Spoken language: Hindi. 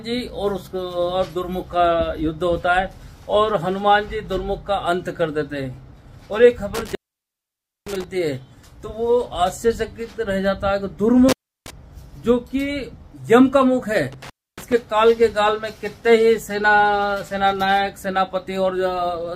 जी और उसको और दुर्मुख का युद्ध होता है और हनुमान जी दुर्मुख का अंत कर देते हैं और ये खबर मिलती है तो वो आश्चर्यचकित रह जाता है कि दुर्मुख जो कि यम का मुख है काल के गाल में कितने ही सेना सेना नायक सेनापति और